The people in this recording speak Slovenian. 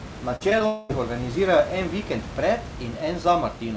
Načeloma jih organizirajo en vikend pred in en za martinovim.